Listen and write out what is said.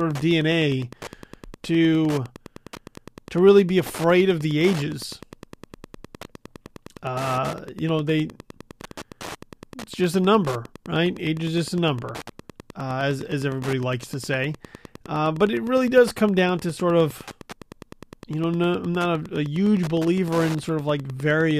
of DNA to to really be afraid of the ages uh, you know, they it's just a number, right? Age is just a number, uh, as as everybody likes to say. Uh, but it really does come down to sort of, you know, no, I'm not a, a huge believer in sort of like various